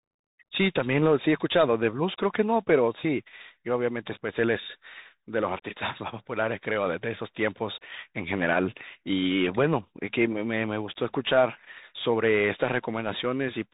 Sí, también lo sí he escuchado. De blues creo que no, pero sí. Y obviamente pues él es de los artistas más populares, creo, desde esos tiempos en general. Y bueno, es que me, me- me gustó escuchar sobre estas recomendaciones y